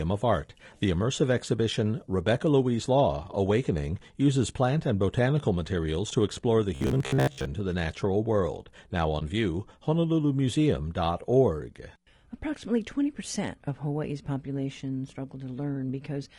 of Art. The immersive exhibition Rebecca Louise Law Awakening uses plant and botanical materials to explore the human connection to the natural world. Now on view, honolulumuseum.org. Approximately 20% of Hawaii's population struggle to learn because